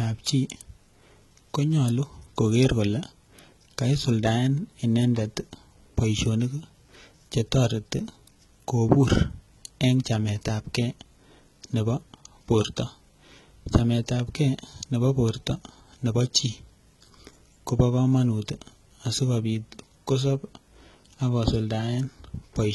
chi konyalu koker kole kaisuldsen inendet poishonik che tareti kopur eng' chametapgei nepo porto. Chametapgei nepo porto nepo chi ko pa kamanut asikopit kosap ako suldaen